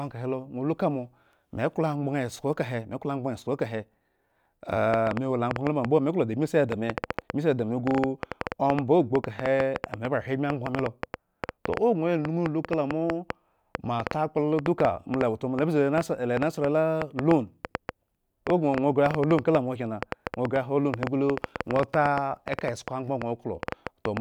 anke he lo nwo lukamo, meklo amgbaŋ esko kahe, me klo amgbaŋ esko ekahe, ah me wola amgban loma mbo, meklo da bmisida me bmi si damagu, omba oggbu ekahe, ame ba ahre bmi amgbaŋ milo, toh. ogŋo yi ŋyuŋ lu kala mo. mo atakpla loduka lo wato mo la abzu lo la nasla. nasla la loan ogŋ ghre yaha loan he gu lo, ŋwo ta eka esko ambgban he gu lo, ŋwo ta eko amgbaŋgŋ klo. Toh